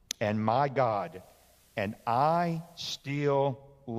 and my God, and I still